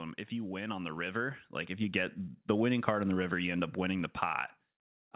if you win on the river, like if you get the winning card on the river, you end up winning the pot.